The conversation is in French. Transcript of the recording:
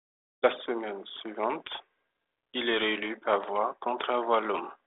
La semaine suivante, il est réélu par voix, contre à Voillaume.